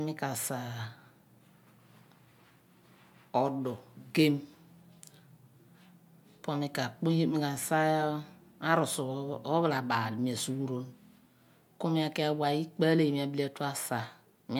mi ka sa oodu sem pho mi ka saa arusu pho ophulabal mi awa ikpala mi abile atu sa mia